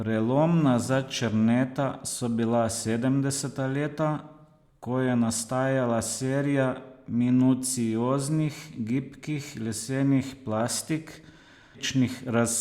Prelomna za Černeta so bila sedemdeseta leta, ko je nastajala serija minucioznih, gibkih lesenih plastik